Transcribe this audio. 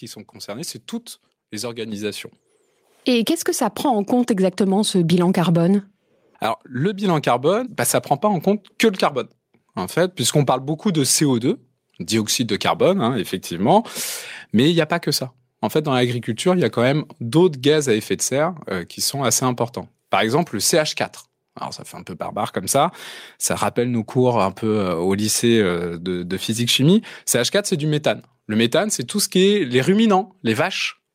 qui sont concernées, c'est toutes les organisations. Et qu'est-ce que ça prend en compte exactement ce bilan carbone Alors le bilan carbone, ça bah, ça prend pas en compte que le carbone, en fait, puisqu'on parle beaucoup de CO2, dioxyde de carbone, hein, effectivement, mais il n'y a pas que ça. En fait, dans l'agriculture, il y a quand même d'autres gaz à effet de serre euh, qui sont assez importants. Par exemple, le CH4. Alors ça fait un peu barbare comme ça. Ça rappelle nos cours un peu euh, au lycée euh, de, physique-chimie. CH4, c'est du méthane. Le méthane, c'est tout ce qui est les ruminants, les vaches.